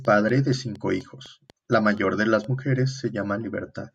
padre de cinco hijos, la mayor de las mujeres se llama libertad.